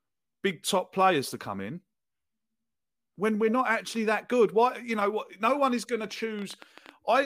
big top players to come in when we're not actually that good? Why, you know, what, no one is going to choose. I,